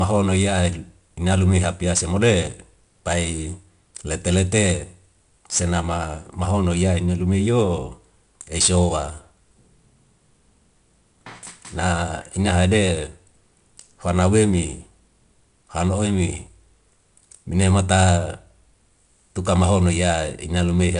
mahono ya ina lume hapiase mo de pai lete lete senama mahono iya ine lumei yo eisoa. Na ina hede fana wemi hano emi ine mata tuka mahono iya ina lumei